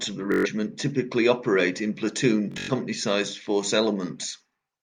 of the Regiment typically operate in platoon to company sized force elements.